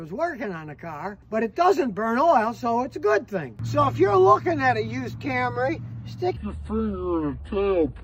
was working on the car, but it doesn't burn oil, so it's a good thing. So if you're looking at a used Camry, stick your finger in a tailpipe.